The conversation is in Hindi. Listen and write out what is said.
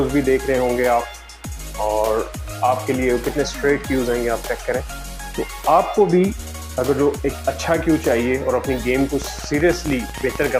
एरोज़ भी देख रहे होंगे आप और आपके लिए कितने स्ट्रेट क्यूज़ आएंगे आप चेक करें तो आपको भी अगर जो एक अच्छा क्यू चाहिए और अपनी गेम को सीरियसली बेहतर